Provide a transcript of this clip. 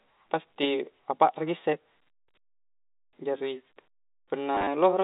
pasti a pakre ki issek, jari punna lohoro